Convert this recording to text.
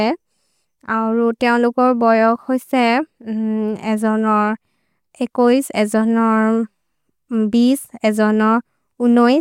औ रोतेअन् लुकर् बोय होइ से, एजोन एकोइस्, एजोन बिस्, एजोन उनोइस्,